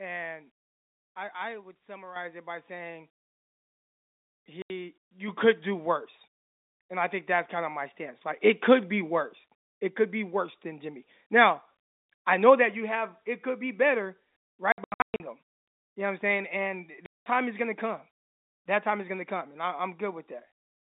And I, I would summarize it by saying he you could do worse. And I think that's kind of my stance. Like it could be worse. It could be worse than Jimmy. Now, I know that you have it could be better right behind him. You know what I'm saying? And time is gonna come. That time is gonna come. And I, am good with that.